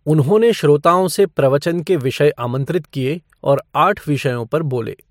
उन्होंने श्रोताओं से प्रवचन के विषय आमंत्रित किए और आठ विषयों पर बोले।